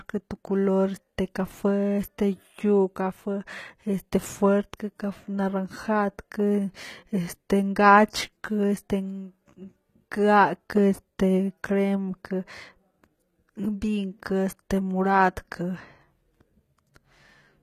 to kolor de kafe, yo kafe este fuert, este naranjadke, este ngach, este ngaak este creem, ke pink este moradke.